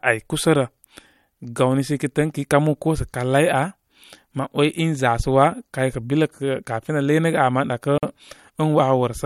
ay kusa rə, gawni sə i kə təə ən kəy kamu ko sə' kalai aa' mən 'way in zasə waa. kay kə' bile kə', kafin aa ləynəgə aa, mən dakə' ən waa aa wor sə